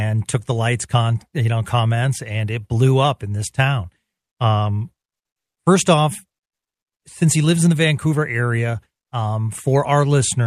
and took the Lites con you know comments, and it blew up in this town. Um, first off, since he lives in the Vancouver area, um, for our listeners,